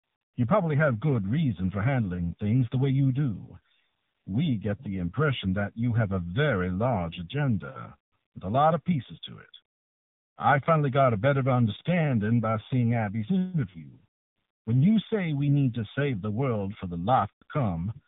You probably have good reason for handling things the way you do. We get the impression that you have a very large agenda with a lot of pieces to it. I finally got a better understanding by seeing Abby's interview. When you say we need to save the world for the life to come,